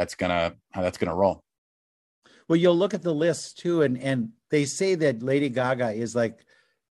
that's gonna how that's gonna roll. Well, you'll look at the list too, and and they say that Lady Gaga is like